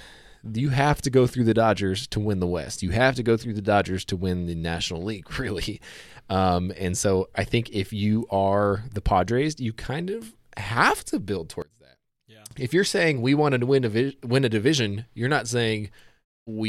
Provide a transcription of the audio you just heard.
you have to go through the Dodgers to win the West. You have to go through the Dodgers to win the National League, really. Um, and so I think if you are the Padres, you kind of have to build towards that. Yeah. If you're saying we want to win a win a division, you're not saying we